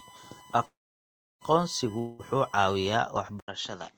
Aqoonsigu wuxuu caawiyaa waxbarashada.